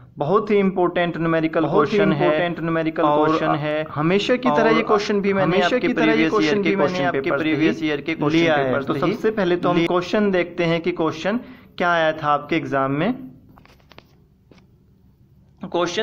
बहुत ही important numerical question है और हमेशा की तरह ये क्वेश्चन भी मैंने आपके प्रीवियस ईयर के क्वेश्चन पेपर से ही लिया है तो सबसे पहले तो हम क्वेश्चन देखते हैं कि क्वेश्चन क्या आया था आपके एग्ज़ाम में क्वेश्चन